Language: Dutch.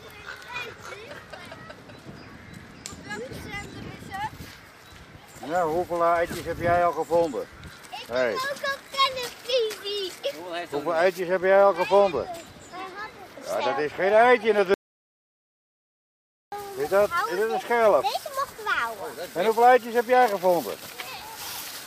hoeveel eitjes heb jij al gevonden? Ik hey. heb ook al TV. Hoeveel eitjes heb jij al gevonden? Ja, dat is geen eitje natuurlijk, Is dat, een schelp? Deze mochten we houden. Oh, en hoeveel eitjes heb jij gevonden? Oh.